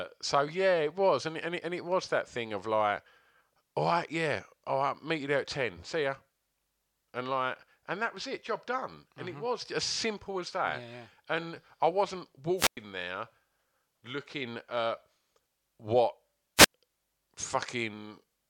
so yeah, it was, and and it, and it was that thing of like, "All right, yeah, all right, meet you there at ten. See ya," and like. And that was it, job done. And mm-hmm. it was as simple as that. Yeah, yeah. And I wasn't walking there looking at what fucking